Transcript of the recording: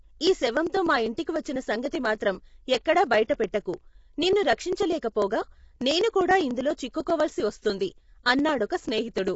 ఈ శవంతో మా యింటికి వచ్చిన సంగతి మాత్రం ఎక్కడా బయట పెట్టకు. నిన్ను రక్షించలేకపోగా నేను కూడా ఇందులో చిక్కుకోవలసివస్తుంది! అన్నాడొక స్నేహితుడు.